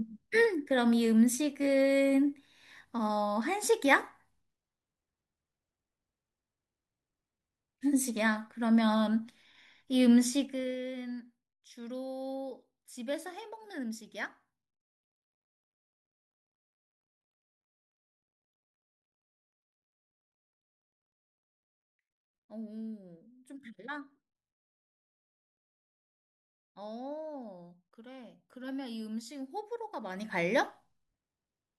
그럼 이 음식은, 어, 한식이야? 한식이야. 그러면, 이 음식은 주로 집에서 해 먹는 음식이야? 오, 좀 달라? 어, 그래. 그러면 이 음식은 호불호가 많이 갈려?